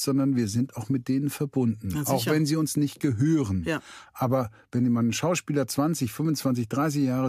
sondern wir sind auch mit denen verbunden. Ja, auch wenn sie uns nicht gehören. Ja. Aber wenn man einen Schauspieler 20, 25, 30 Jahre